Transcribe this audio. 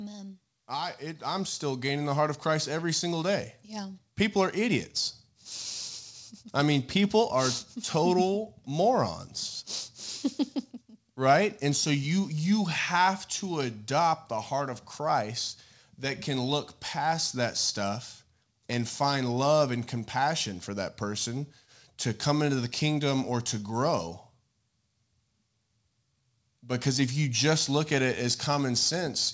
Amen. I it, I'm still gaining the heart of Christ every single day. Yeah. People are idiots. I mean, people are total morons. right? And so you you have to adopt the heart of Christ that can look past that stuff and find love and compassion for that person to come into the kingdom or to grow. Because if you just look at it as common sense,